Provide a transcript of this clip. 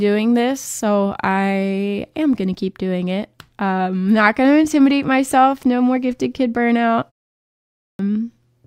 doing this, so I am going to keep doing it. Um, not going to intimidate myself. No more gifted kid burnout. Um,